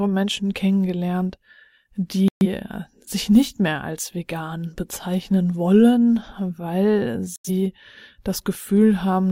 Menschen kennengelernt, die äh, sich nicht mehr als vegan bezeichnen wollen, weil sie das Gefühl haben,